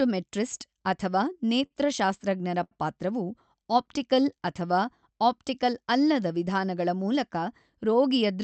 optometrist ಅಥವಾ ನೇತ್ರಶಾಸ್ತ್ರಜ್ಞರ ಪಾತ್ರವು ಆಪ್ಟಿಕಲ್ ಅಥವಾ ಆಪ್ಟಿಕಲ್ ಅಲ್ಲದ ವಿಧಾನಗಳ ಮೂಲಕ ರೋಗಿಯ